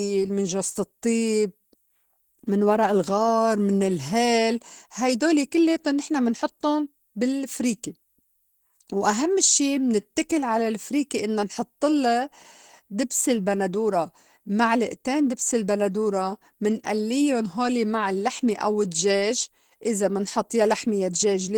من جوزة الطّيب، من ورء الغار، من الهال، هيدول كلّاياتُن نحن منحطُّن بالفريكة وأهمّ شي منتّكل على الفريكة إنّا نحطلّا دبس البندورة معلئتين دبس البندورة مِنألّيون هول مع اللّحمة أو الدجاج إذا منحط يا لحمة يا دجاج